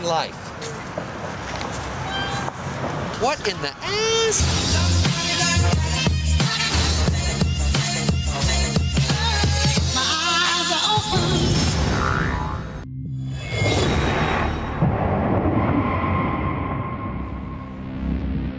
life? What in the ass?